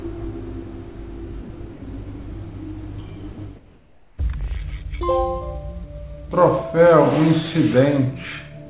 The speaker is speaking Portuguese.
Troféu, incidente.